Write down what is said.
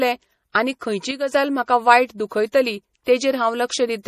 आनी खंयची गजाल म्हाका वायट दुखयतली तेजेर हांव लक्ष दितां.